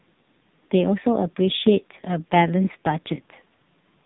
they also appreciate a balanced budget